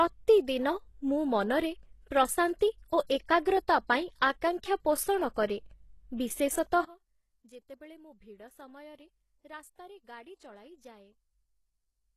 ପ୍ରତିଦିନ ମୁଁ ମନରେ ପ୍ରଶାନ୍ତି ଓ ଏକାଗ୍ରତା ପାଇଁ ଆକାଂକ୍ଷା ପୋଷଣ କରେ, ବିଶେଷତଃ ଯେତେବେଳେ ମୁଁ ଭିଡ଼ ସମୟରେ ରାସ୍ତାରେ ଗାଡ଼ି ଚଳାଇ ଯାଏ।